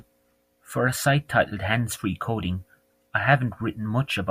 For a site titled Hands-Free Coding, I haven't written much about